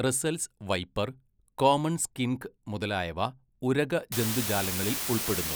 Russell's viper, common skink മുതലായവ ഉരഗ ജന്തുജാലങ്ങളിൽ ഉൾപ്പെടുന്നു.